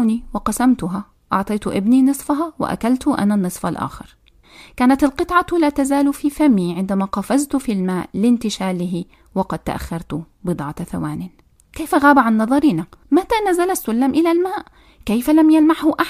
براوني وقسمتها أعطيت ابني نصفها وأكلت أنا النصف الآخر كانت القطعة لا تزال في فمي عندما قفزت في الماء لانتشاله وقد تأخرت بضعة ثوان كيف غاب عن نظرنا؟ متى نزل السلم إلى الماء؟ كيف لم يلمحه